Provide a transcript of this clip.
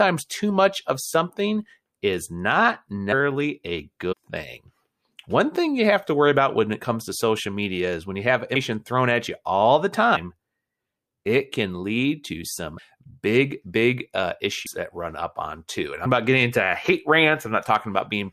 sometimes too much of something is not necessarily a thing. One thing you have to worry about when it comes to social media is when you have information thrown at you all the time, it can lead to some big, big uh, issues that run up on too. And I'm about getting into hate rants. I'm not talking about being